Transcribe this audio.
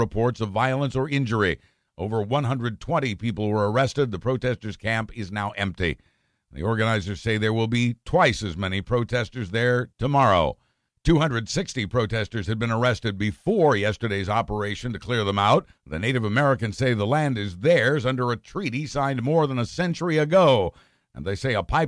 reports of violence or injury. Over 120 people were arrested. The protesters' camp is now empty. The organizers say there will be twice as many protesters there tomorrow. 260 protesters had been arrested before yesterday's operation to clear them out. The Native Americans say the land is theirs under a treaty signed more than a century ago. And they say a